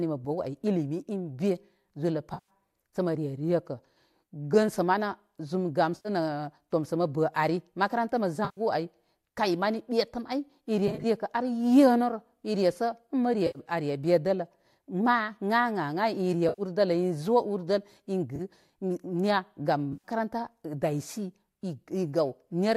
mə bən ay ilimi in be zuləpa sə mare rekə gansə manə zum gam nə tomsə mə bə ari makaranta mə zaŋgu ay kay mani ɓetəm ay ireu rekə al yenərə i resə ən mə re are be dəla ma əna əna əna in re ul dəla in zo ur dəl ən gə niya gam makaranta daysi i gaw nergə